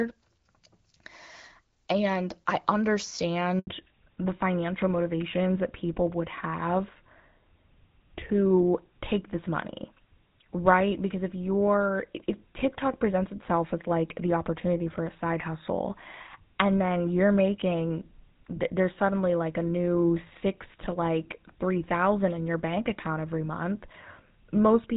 And I understand the financial motivations that people would have to take this money right? Because if you're, if TikTok presents itself as like the opportunity for a side hustle, and then you're making th- there's suddenly like a new six to like 3000 in your bank account every month most